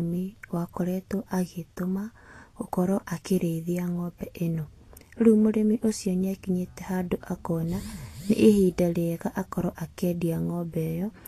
wakoretwo agĩĩtũma gũkorwo akĩrĩithia ng'ombe ĩno, rĩu mũrĩmi ũcio nĩakinyĩte handũ akona nĩ ihinda rĩega akorwo akĩendia ng'ombe ĩyo